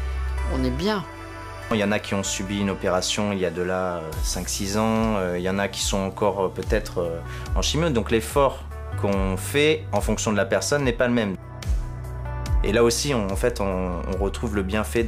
on est bien. Il y en a qui ont subi une opération il y a de là 5-6 euh, ans, euh, il y en a qui sont encore euh, peut-être en chimio, donc l'effort qu'on fait en fonction de la personne n'est pas le même. Et là aussi, on, en fait, on, retrouve le bienfait